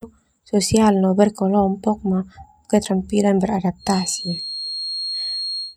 Sosial no berkelompok ma keterampilan beradab tasi.